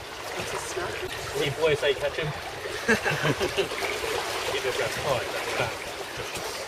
You boys say catch him. you just that's high, that's back.